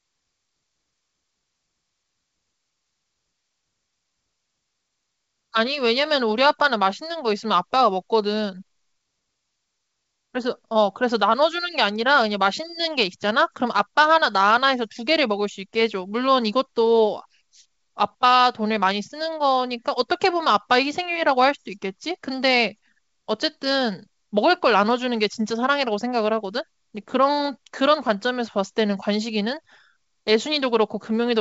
아니, 왜냐면 우리 아빠는 맛있는 거 있으면 아빠가 먹거든. 그래서, 어, 그래서 나눠주는 게 아니라 그냥 맛있는 게 있잖아? 그럼 아빠 하나, 나 하나 해서 두 개를 먹을 수 있게 해줘. 물론 이것도 아빠 돈을 많이 쓰는 거니까 어떻게 보면 아빠 희생이라고 할 수도 있겠지? 근데 어쨌든 먹을 걸 나눠주는 게 진짜 사랑이라고 생각을 하거든? 근데 그런, 그런 관점에서 봤을 때는 관식이는 애순이도 그렇고 금용이도